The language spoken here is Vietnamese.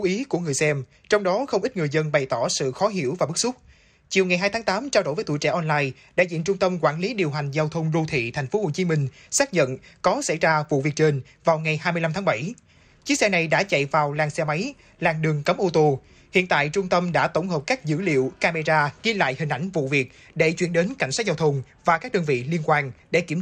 ý của người xem, trong đó không ít người dân bày tỏ sự khó hiểu và bức xúc. Chiều ngày 2 tháng 8, trao đổi với tuổi trẻ online, đại diện Trung tâm Quản lý điều hành giao thông đô thị Thành phố Hồ Chí Minh xác nhận có xảy ra vụ việc trên vào ngày 25 tháng 7. Chiếc xe này đã chạy vào làn xe máy, làn đường cấm ô tô. Hiện tại, trung tâm đã tổng hợp các dữ liệu, camera ghi lại hình ảnh vụ việc để chuyển đến cảnh sát giao thông và các đơn vị liên quan để kiểm